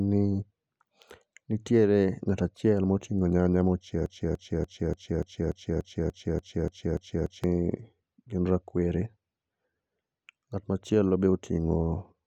ni nitiere ng'atachiel motingo nyanya mochiek ni gin rakwere ngat machielo beotingo